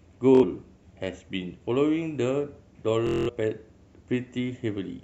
gold has been following the dollar pretty heavily